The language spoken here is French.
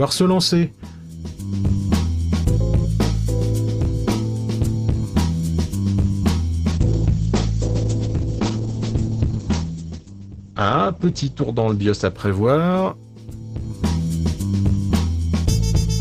se lancer. Ah, petit tour dans le BIOS à prévoir.